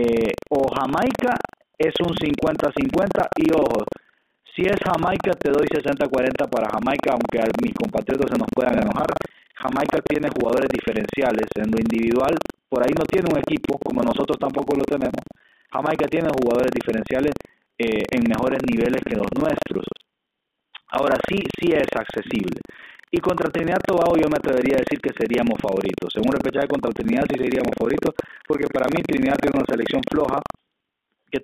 o Jamaica, es un 50-50 y ojo, si es Jamaica, te doy 60-40 para Jamaica, aunque a mis compatriotas se nos puedan enojar. Jamaica tiene jugadores diferenciales en lo individual. Por ahí no tiene un equipo, como nosotros tampoco lo tenemos. Jamaica tiene jugadores diferenciales eh, en mejores niveles que los nuestros. Ahora sí, sí es accesible. Y contra Trinidad Tobago yo me atrevería a decir que seríamos favoritos. Según un repechaje contra Trinidad sí seríamos favoritos, porque para mí Trinidad tiene una selección floja que